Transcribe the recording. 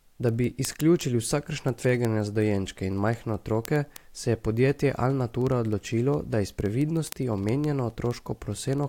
Da bi izključili vsakršna tveganja za dojenčke in majhne otroke, se je podjetje Alnatura odločilo, da iz previdnosti omenjeno otroško proseno